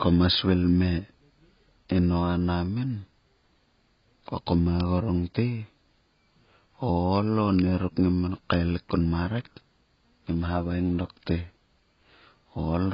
Kuma svil me inou anna min, ko koma gruing te o ool o onieruk ngam her kaelik kun ma rek ngima haveing dok tw, "o ol